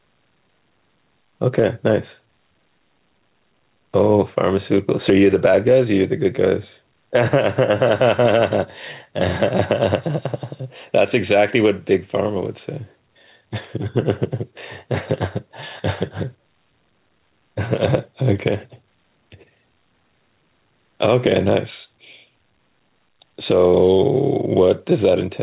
Okay, nice. Oh, pharmaceutical. So you're the bad guys or you're the good guys? That's exactly what Big Pharma would say. Okay. Okay, nice. So what does that